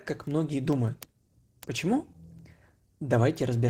как многие думают. Почему? Давайте разбираться.